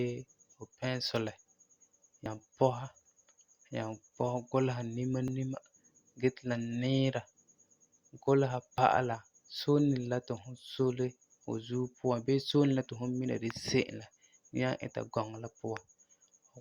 fu pɛnsulɛ, nyaa pɔsɛ, nyaa pɔsɛ gulesera nima nima gee ti la niira, gulesera pa'ala solene la ti fu solum fu zuo puan, bii solene la ti fu mina di se'em la nyaa ita gɔŋɔ la puan.